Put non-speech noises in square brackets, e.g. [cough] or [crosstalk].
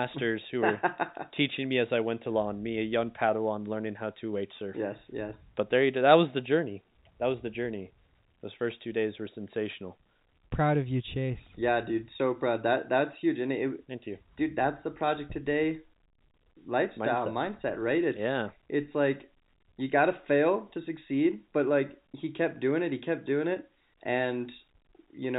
masters who were [laughs] teaching me as I went along, me a young Padawan learning how to wake surf. Yes, yes. But there you did. That was the journey. That was the journey. Those first two days were sensational. Proud of you, Chase. Yeah, dude, so proud. That that's huge, and it. Thank you, dude. That's the project today, lifestyle mindset, mindset right? It's yeah. It's like you gotta fail to succeed, but like he kept doing it. He kept doing it, and you